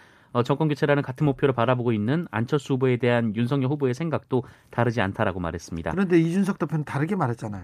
어, 정권 교체라는 같은 목표를 바라보고 있는 안철수 후보에 대한 윤석열 후보의 생각도 다르지 않다라고 말했습니다. 그런데 이준석 대표는 다르게 말했잖아요.